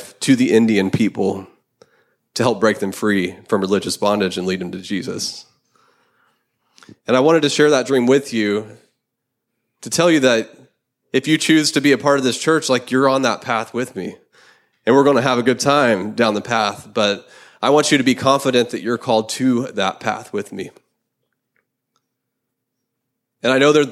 to the Indian people to help break them free from religious bondage and lead them to Jesus. And I wanted to share that dream with you to tell you that if you choose to be a part of this church, like you're on that path with me. And we're going to have a good time down the path, but I want you to be confident that you're called to that path with me. And I know that